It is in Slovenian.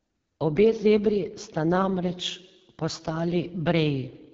Obe zebri sta namreč postali breji.